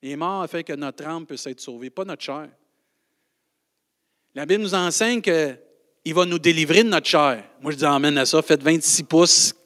Il est mort afin que notre âme puisse être sauvée, pas notre chair. La Bible nous enseigne qu'il va nous délivrer de notre chair. Moi, je dis amène à ça. Faites 26 pouces,